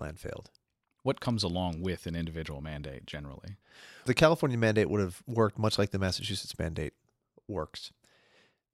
plan failed. What comes along with an individual mandate generally? The California mandate would have worked much like the Massachusetts mandate works.